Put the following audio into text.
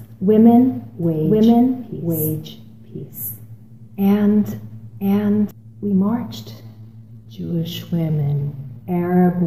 Women wage peace. And we marched Jewish women, Arab